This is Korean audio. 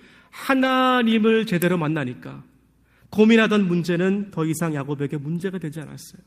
하나님을 제대로 만나니까 고민하던 문제는 더 이상 야곱에게 문제가 되지 않았어요.